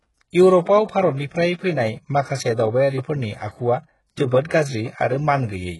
इउरपआव भारतनिफ्राय फैनाय माखासे दावबायारिफोरनि आखुआ जोबोद गाज्रि आरो मानगैयै!